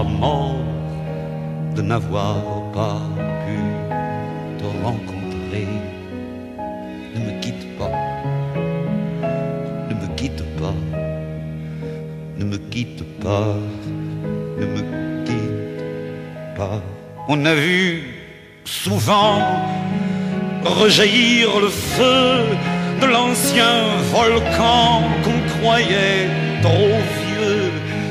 mort de n'avoir pas pu te rencontrer. Ne me quitte pas, ne me quitte pas, ne me quitte pas. On a vu souvent rejaillir le feu de l'ancien volcan qu'on croyait trop vieux.